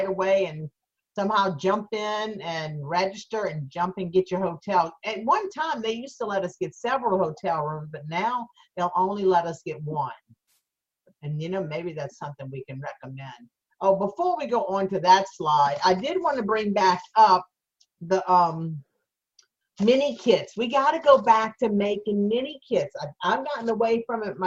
away and somehow jump in and register and jump and get your hotel. At one time, they used to let us get several hotel rooms, but now they'll only let us get one. And you know, maybe that's something we can recommend. Oh, before we go on to that slide, I did want to bring back up the um, mini kits. We got to go back to making mini kits. I, I've gotten away from it